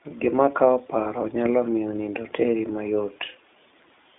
Gima kawo paro nyalo miyo nindo teri mayot.